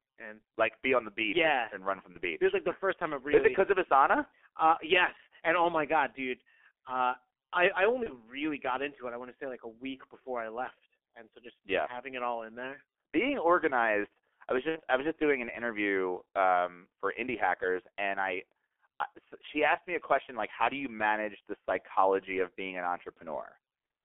and like be on the beach yeah. and, and run from the beach. This is like the first time I really. is it because of Asana? Uh, yes. And oh my god, dude, uh, I I only really got into it. I want to say like a week before I left, and so just yeah. having it all in there. Being organized I was just I was just doing an interview um, for Indie Hackers, and I, I she asked me a question like, "How do you manage the psychology of being an entrepreneur?"